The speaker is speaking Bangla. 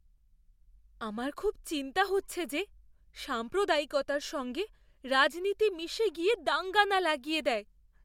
আমার খুব চিন্তা হচ্ছে যে সাম্প্রদায়িকতার সঙ্গে রাজনীতি মিশে গিয়ে দাঙ্গা না লাগিয়ে দেয়